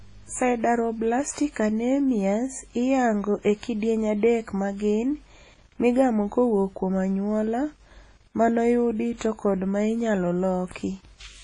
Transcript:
Sideroblastic anemias iyango ekidieny adek magin:migamo kowuok kuom anyuola, manoyudi to kod mainyalo loki.